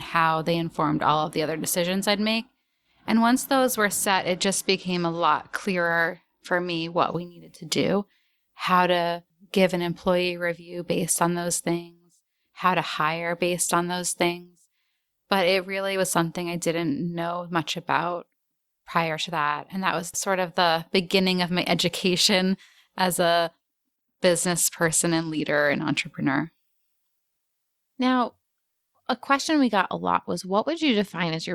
how they informed all of the other decisions I'd make. And once those were set, it just became a lot clearer for me what we needed to do, how to give an employee review based on those things, how to hire based on those things. But it really was something I didn't know much about prior to that. And that was sort of the beginning of my education as a business person and leader and entrepreneur. Now, a question we got a lot was what would you define as your